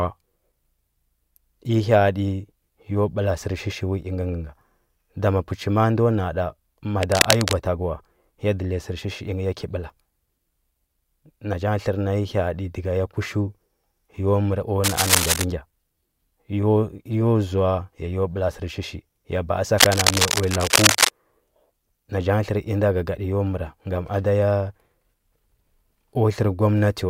nyi hwa. adə yo bəla sərshishi wi ingə ngə dama pechi ma, a ndo nan da madaa yi gwa takdu way a ɗəliya sərshi sh inga ya ki bəla nan ja ngə tlər na yi hyadi dəga nda ya kushu yo mr o na’a na ggyakəgya yo zoa yay o bəla sərshi shi ya ba’a sakana ma ya wuya lagu yo məra ngam ada ya o tlər gwamnatə